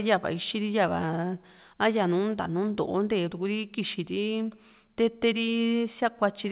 yava ixi ri yava a yanu nta nùù nto´o ntee tuku ri kixii ri teteri sakuatyi